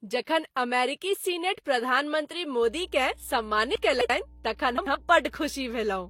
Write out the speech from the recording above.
जखन अमेरिकी सीनेट प्रधानमन्त्री मोदीकेँ सम्मानित कयलनि तखन हम बड्ड खुसी भेलहुँ।